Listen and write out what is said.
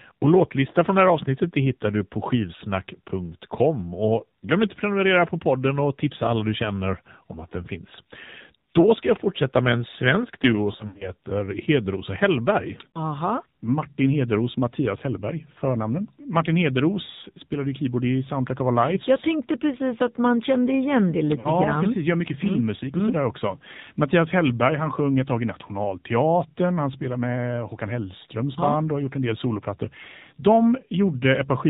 Och låtlista från det här avsnittet det hittar du på skivsnack.com och glöm inte att prenumerera på podden och tipsa alla du känner om att den finns. Då ska jag fortsätta med en svensk duo som heter Hederos och Hellberg. Aha. Martin Hederos, och Mattias Hellberg, förnamnen. Martin Hederos spelade ju keyboard i Soundtrack of Our Lives. Jag tänkte precis att man kände igen det lite ja, grann. Ja, precis. Gör mycket mm. filmmusik mm. och sådär också. Mattias Hellberg, han sjöng ett tag i Nationalteatern. Han spelar med Håkan Hellströms ja. band och har gjort en del soloplattor. De gjorde ett par